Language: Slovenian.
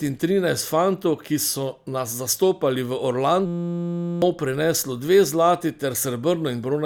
in trinajst fantov, ki so nas zastopali v Orlandu, domov prineslo dve zlati ter srebrno in